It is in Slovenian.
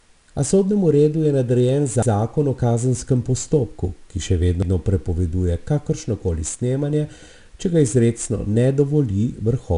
A sodnemu redu je nadrejen zakon o kazenskem postopku, ki še vedno prepoveduje kakršno koli snemanje, če ga izrecno ne dovoli vrhovno